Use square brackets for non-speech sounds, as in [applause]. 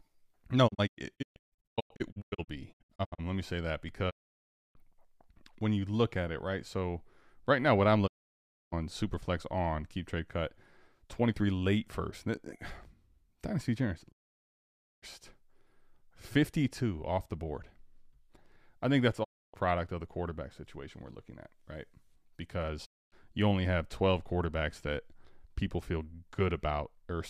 No, Mike. it, it, well, it will be. Um, let me say that because when you look at it, right? So right now, what I'm on Superflex on Keep Trade Cut, 23 late first. [sighs] Dynasty Degenerates, first, 52 off the board. I think that's product of the quarterback situation we're looking at, right? Because you only have 12 quarterbacks that people feel good about or